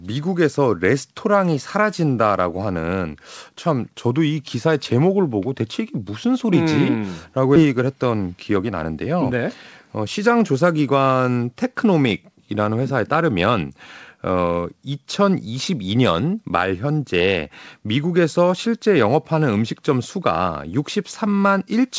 미국에서 레스토랑이 사라진다라고 하는 참 저도 이 기사의 제목을 보고 대체 이게 무슨 소리지라고 음. 클릭을 했던 기억이 나는데요. 네. 어, 시장 조사 기관 테크노믹이라는 회사에 따르면 어, 2022년 말 현재 미국에서 실제 영업하는 음식점 수가 63만